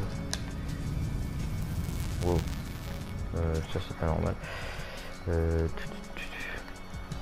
Wow. Euh, ça c'est pas normal. Euh,